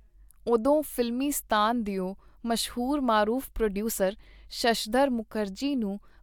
ਉਦੋਂ ਫ਼ਿਲਮਿਸਤਾਨ ਦਿਓ ਮਸ਼ਹੂਰ-ਮਾਰੂਫ ਪ੍ਰੋਡੀਊਸਰ, ਸ਼ਸ਼ਧਰ ਮੁਕਰਜੀ ਨੂੰ